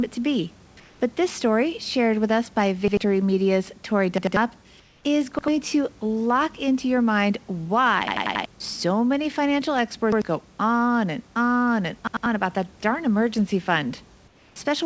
it to be. But this story, shared with us by Victori Media's Tori Dunlap, is going to lock into your mind why so many financial experts go on and on and on about that darn emergency fund. Special